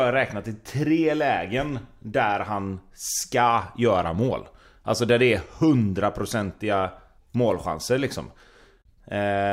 jag räknat till tre lägen där han ska göra mål. Alltså där det är hundraprocentiga målchanser liksom. Eh,